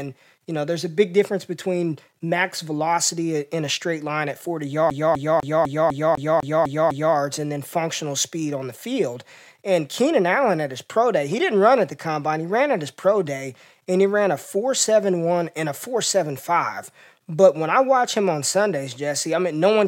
you know, there's a big difference between max velocity in a straight line at 40 yards and then functional speed on the field. And Keenan Allen at his pro day, he didn't run at the combine, he ran at his pro day and he ran a 471 and a 475. But when I watch him on Sundays, Jesse, I mean, no one